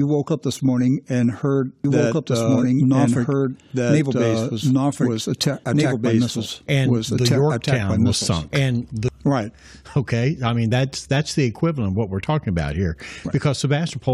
woke up this morning and heard that uh, Norfolk Naval Base was was atta- attacked by missiles. And the Yorktown was sunk. Right. Okay. I mean, that's that's the equivalent of what we're talking about here, right. because Sebastopol